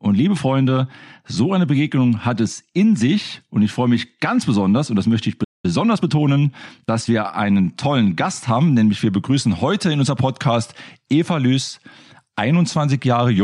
Und liebe Freunde, so eine Begegnung hat es in sich und ich freue mich ganz besonders und das möchte ich besonders betonen, dass wir einen tollen Gast haben, nämlich wir begrüßen heute in unserem Podcast Eva Lüß, 21 Jahre